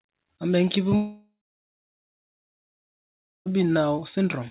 Amaa enkipimoto Robinow syndrome?